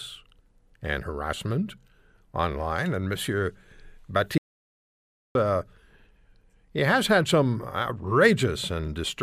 and harassment online. And Monsieur Battiste uh, he has had some outrageous and